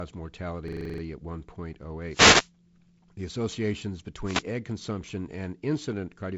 mortality at 1.08. The associations between egg consumption and incident